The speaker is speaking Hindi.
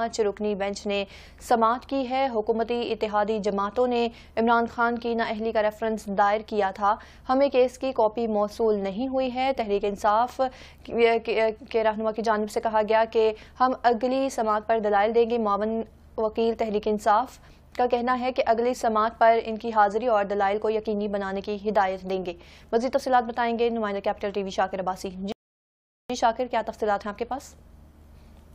पाँच रुकनी बेंच ने समात की है हुकूमती इतिहादी जमातों ने इमरान खान की नाअहली का रेफरेंस दायर किया था हमें केस की कॉपी मौसू नहीं हुई है तहरीक इंसाफ के रहनुमा की जानब से कहा गया कि हम अगली समात पर दलाइल देंगे मावन वकील तहरीक इंसाफ का कहना है कि अगली समात पर इनकी हाजिरी और दलाइल को यकीनी बनाने की हिदायत देंगे मजीद तफसीत बताएंगे नुमाइंदा Capital T V Shakir Abbasi ji Shakir क्या तफसीत हैं आपके पास